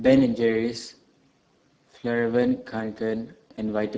Ben and Jerry's Fjallraven Kanken and Vitamin